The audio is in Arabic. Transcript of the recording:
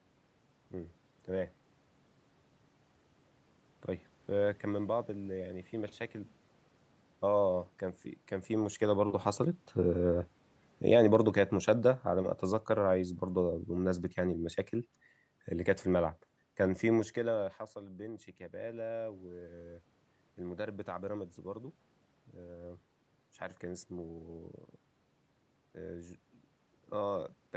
امم تمام طيب آه، كان من بعض اللي يعني في مشاكل اه كان في كان في مشكله برضو حصلت آه، يعني برضو كانت مشاده على ما اتذكر عايز برضو بمناسبه يعني المشاكل اللي كانت في الملعب كان في مشكله حصل بين شيكابالا والمدرب بتاع بيراميدز برضو آه، مش عارف كان اسمه اه ج- آه،